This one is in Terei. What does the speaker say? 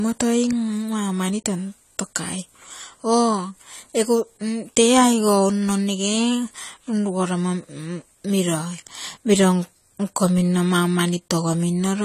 toi mau mani tontokai oo egu tee aigou nno nege runrugoromo oniroimiro nkomino mau mani togominoro,